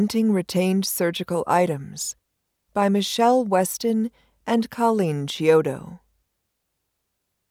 Retained Surgical Items by Michelle Weston and Colleen Chiodo.